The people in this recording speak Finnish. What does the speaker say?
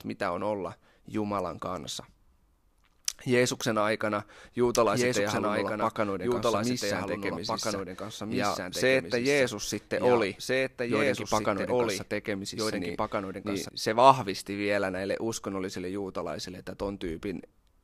mitä on olla Jumalan kanssa. Jeesuksen aikana juutalaiset ei halunnut olla pakanoiden kanssa missään tekemisissä. Ja se, että Jeesus sitten oli joidenkin pakanoiden kanssa tekemisissä, niin niin se vahvisti vielä näille uskonnollisille juutalaisille, että ton tyypin,